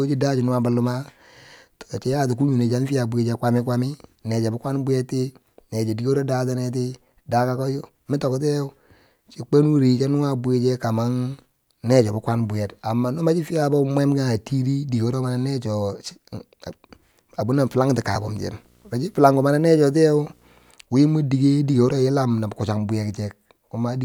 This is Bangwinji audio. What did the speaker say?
chin da cho nuwabo luma cho yati ku nyi nanye, chan fiya bwicheu kwami kwami, ne cho bi kwan bwiyerti nechi dike wuro dateneti, daka ko na toktiye cho kwiniri cho nuwa bwi cheu kamar ne cho bikwon bwiyer amma no mani chi fiya mwembo kange tiri dike wuro mani a necho abin nan filang ti, ka binche, reshin filang ke mani necho tiyeu wi mor dike, dire wuro yilam na kucham bwiyek chek, kuma dike